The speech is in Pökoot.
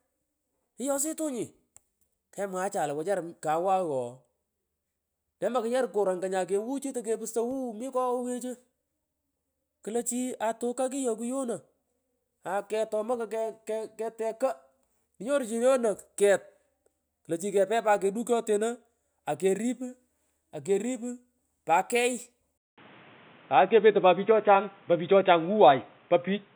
lo wechara kawaghu ooh nemakayai kor anga nya kewuchu tokepusto loughu mi kowowechu klo chi kepe pat lanukyoteno akerip akerip uu pat kegh aany kepetoy pat pich chochang pa pich chochang wuway pa pich.